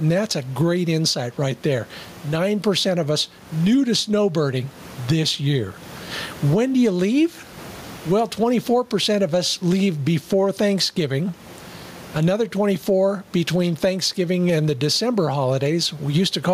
and that's a great insight right there. 9% of us new to snowbirding this year. When do you leave? Well, 24% of us leave before Thanksgiving. Another 24 between Thanksgiving and the December holidays. We used to call